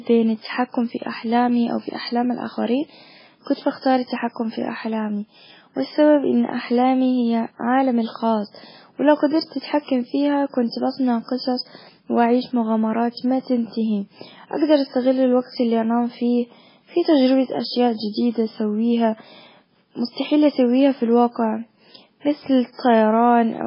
بين التحكم في احلامي او في احلام الاخرين. كنت بختار التحكم في احلامي. والسبب ان احلامي هي عالمي الخاص. ولو قدرت اتحكم فيها كنت بصنع قصص واعيش مغامرات ما تنتهي اقدر استغل الوقت اللي انام فيه في تجربة اشياء جديده اساويها مستحيل اسويها في الواقع مثل الطيران او